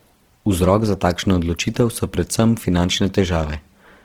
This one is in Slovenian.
Vzrok za takšno odločitev so predvsem finančne težave.